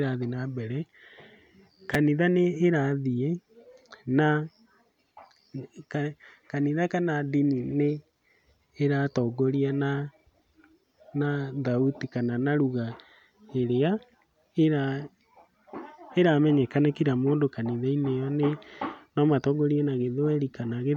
kĩrathiĩ na mbere, kanitha nĩĩrathiĩ na kanitha kana ndini nĩĩratongoria na na thauti kana na lugha ĩrĩa ĩramenyekana nĩ kila mũndũ kanitha-inĩ ĩyo nĩ, no matongorie na Gĩthweri kana